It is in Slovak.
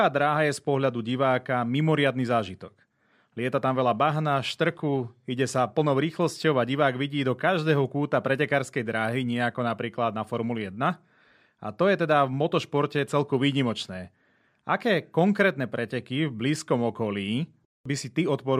dráha je z pohľadu diváka mimoriadný zážitok. Lieta tam veľa bahna, štrku, ide sa plnou rýchlosťou a divák vidí do každého kúta pretekárskej dráhy, nejako napríklad na Formule 1. A to je teda v motošporte celku výnimočné. Aké konkrétne preteky v blízkom okolí by si ty